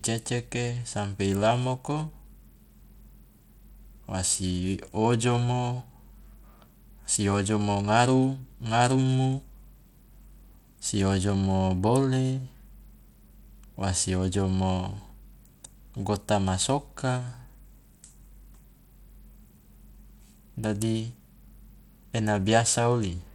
ceceke sampe i lamoko wasi ojomo, si ojomo ngaru ngarumu si ojomo bole, wasi ojomo gota ma soka, dadi ena biasa oli,